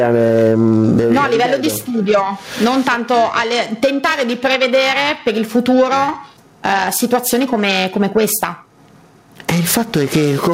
Ne, eh, ne, eh, no, a livello ripeto. di studio, non tanto alle, tentare di prevedere per il futuro eh, situazioni come, come questa. E eh, il fatto è che